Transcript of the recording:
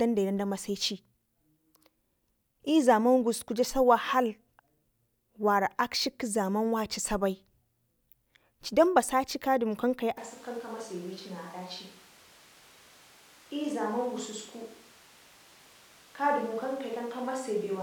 dan dayi da maseci i'zaman gusku jasa wahal wara akshi ka zaman waci akshi sabai ci dambasaci kadu mu kan kayi asək kan ka mase bici na adaci i'zaman gususku kadumu na kamase be